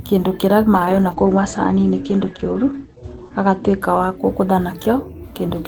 kĩndũ kĩrauma na kũu macani-inĩ, kĩndũ kĩũru agatuĩka wa kũgũtha nakĩo kĩndũ